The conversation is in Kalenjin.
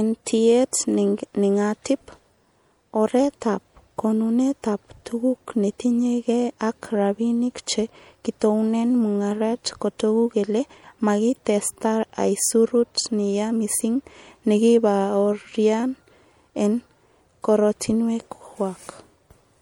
En tiyet nengatip, oretab konunetab tuguk netinye gee ak rabinik che kitounen mungaret kotogu kele makitesta aisurut neyaa missing nekikibaorian en korotinwekchwak.